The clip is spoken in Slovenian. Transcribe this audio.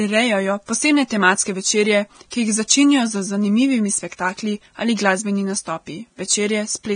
Prirejajo posebne tematske večerje, ki jih začinijo z zanimivimi spektakli ali glasbenimi nastopi, večerje s